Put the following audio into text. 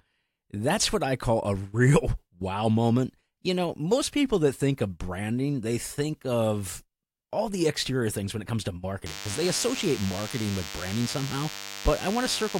That's what I call a real wow moment. You know, most people that think of branding, they think of all the exterior things when it comes to marketing because they associate marketing with branding somehow. But I want to circle